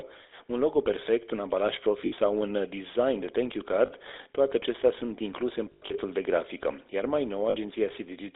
un logo perfect, un ambalaj profi sau un uh, design de thank you card, toate acestea sunt incluse în pachetul de grafică. Iar mai nou, agenția City